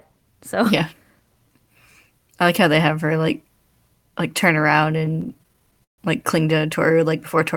so yeah. I like how they have her like, like turn around and like cling to Toru like before Toru